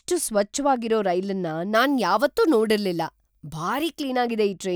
ಇಷ್ಟು ಸ್ವಚ್ಛವಾಗಿರೋ ರೈಲನ್ನ ನಾನ್ ಯಾವತ್ತೂ ನೋಡಿರ್ಲಿಲ್ಲ! ‌ಭಾರಿ ಕ್ಲೀನಾಗಿದೆ ಈ